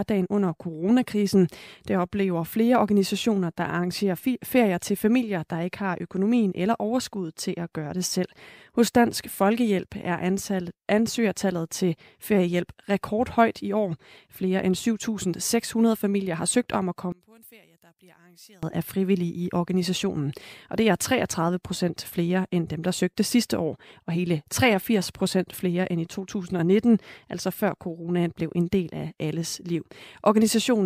hverdagen under coronakrisen. Det oplever flere organisationer, der arrangerer ferier til familier, der ikke har økonomien eller overskud til at gøre det selv. Hos Dansk Folkehjælp er ansøgertallet til feriehjælp rekordhøjt i år. Flere end 7.600 familier har søgt om at komme på en ferie, der bliver arrangeret af frivillige i organisationen. Og det er 33 procent flere end dem, der søgte sidste år, og hele 83 procent flere end i 2019, altså før coronaen blev en del af alles liv. Organisationen